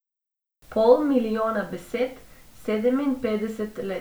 Pol milijona besed, sedeminpetdeset